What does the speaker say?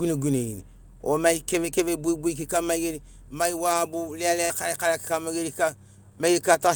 guineguinerini o mai kevekeve buibui kika mai geri mai vabu lealea karekare kika mai geri kika mai kika tu asi